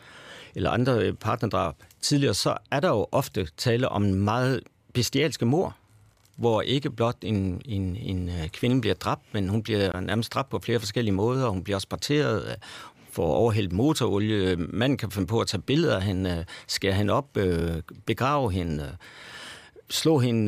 eller andre øh, partnerdrab tidligere, så er der jo ofte tale om en meget bestialske mor, hvor ikke blot en, en, en øh, kvinde bliver dræbt, men hun bliver nærmest dræbt på flere forskellige måder, og hun bliver også parteret, får overhældt motorolie. Manden kan finde på at tage billeder af hende, skære hende op, øh, begrave hende, øh, slå hende